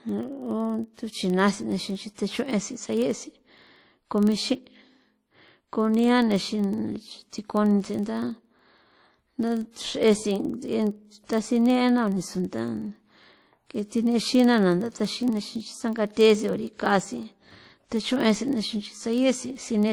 tuxina sen naa nixin nchi tuxuen ese sayesi k ixin' konia nexin tsi contsenda nda xr'esi tasi nena nisu nda nk'ethi nixina na na tanda taxina nixin sangathe tsuri kasi tuxuen' e se nixin nchi sayesi sinesi.